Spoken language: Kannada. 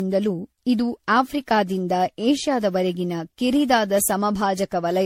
ಇದು ಆಫ್ರಿಕಾದಿಂದ ಏಷ್ಯಾದವರೆಗಿನ ಕಿರಿದಾದ ಸಮಭಾಜಕ